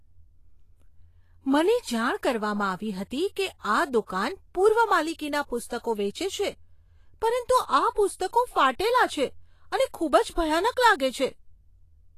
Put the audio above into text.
મને જાણ કરવામાં આવી હતી કે આ દુકાન પૂર્વ માલિકીનાં પુસ્તકો વેચે છે, પરંતુ આ પુસ્તકો ફાટેલાં છે અને ખૂબ જ ભયાનક લાગે છે.